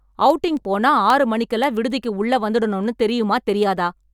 Outing போனா, ஆறு மணிக்கெல்லாம் விடுதிக்கு உள்ளே வந்துடணும்னு தெரியுமா தெரியாதா?